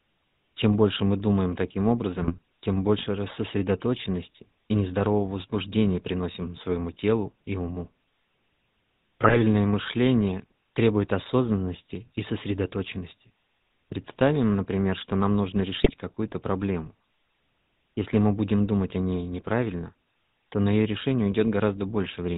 Чем больше мы думаем таким образом, тем больше рассосредоточенности и нездорового возбуждения приносим своему телу и уму. Правильное мышление требует осознанности и сосредоточенности. Представим, например, что нам нужно решить какую-то проблему. Если мы будем думать о ней неправильно, то на ее решение уйдет гораздо больше